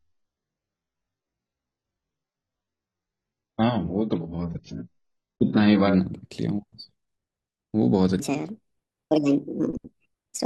हाँ वो तो बहुत अच्छा है कितना ही बार नाम लिख लिया हूँ वो बहुत अच्छा है यार स्टोरी लाइन हाँ स्टोरी